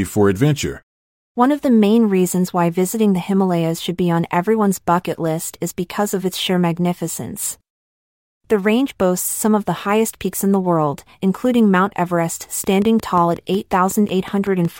for adventure. One of the main reasons why visiting the Himalayas should be on everyone's bucket list is because of its sheer magnificence. The range boasts some of the highest peaks in the world, including Mount Everest standing tall at 8,848